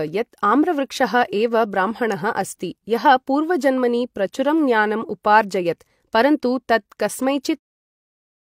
यत् आम्रवृक्षः एव ब्राह्मणः अस्ति, यः पूर्वजन्मनि प्रचुरं ज्ञानम् उपार्जयत्, परन्तु तत् कस्मैचित् न अवेदयत्।